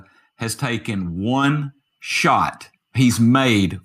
has taken one shot. He's made